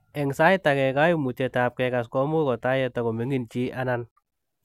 Eng sait agee kaimutiet ap kekas komuuch kotai yetogomining chii anan